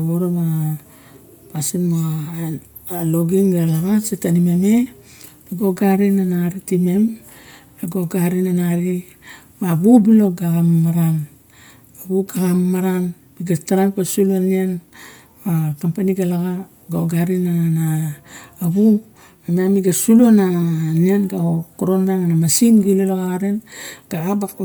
woworo ma pasin moxa login ga laxa ase tanimem e ne ga agarin ana ari times ana ari ma wa bilok ga xa maran we kamaran mi ga taraiem pawa sulo nian ka koron miang a masin ga ilo xa xarn kawa na ga ka ba